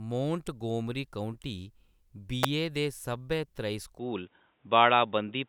Montgomery County, VA. दे सब्भै त्रेई स्कूल बाड़ाबंदी